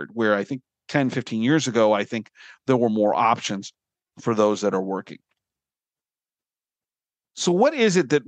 where I think 10, 15 years ago, I think there were more options for those that are working. So what is it that